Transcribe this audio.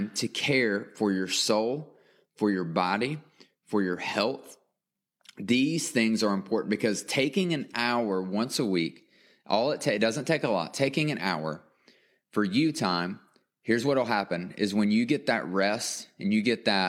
to care for your soul, for your body, for your health. These things are important because taking an hour once a week, all it, ta- it doesn't take a lot, taking an hour for you time, here's what'll happen is when you get that rest and you get that